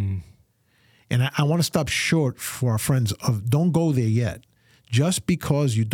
And I, I want to stop short for our friends of don't go there yet. Just because you